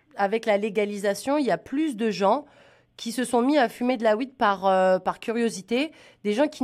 avec la légalisation, il y a plus de gens qui se sont mis à fumer de la weed par, euh, par curiosité, des gens qui